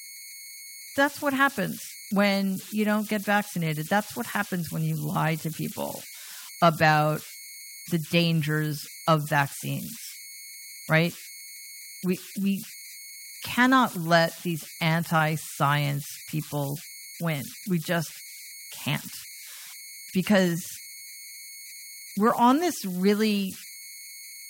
that's what happens when you don't get vaccinated. That's what happens when you lie to people about the dangers of vaccines, right? We we cannot let these anti science people win. We just can't because we're on this really